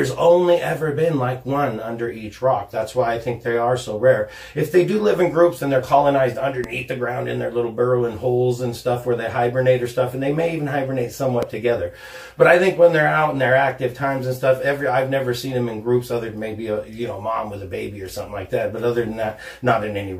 only ever been like one under each rock. That's why I think they are so rare. If they do live in groups and they're colonized underneath the ground in their little burrowing holes and stuff where they hibernate or stuff, and they may even hibernate somewhat together. But I think when they're out in their active times and stuff, every I've never seen them in groups other than maybe a uh, you know mom with a baby or something like that. But other than that, not in any